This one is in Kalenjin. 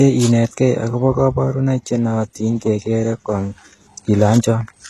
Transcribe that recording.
inetgei agobo kaborunoik chenootin kegere Kong ile anchon